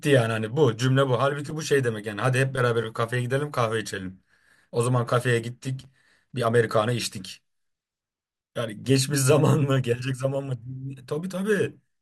yani hani bu cümle bu. Halbuki bu şey demek yani hadi hep beraber bir kafeye gidelim kahve içelim. O zaman kafeye gittik. Bir Amerikanı içtik. Yani geçmiş zaman mı, gelecek zaman mı? Tabii tabii.